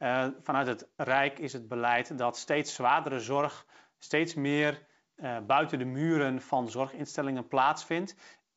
vanuit het Rijk is het beleid dat steeds zwaardere zorg steeds meer buiten de muren van zorginstellingen plaatsvindt.